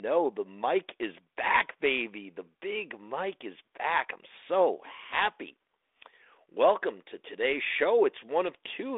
know. The mic is back, baby. The big mic is back. I'm so happy. Welcome to today's show. It's one of two.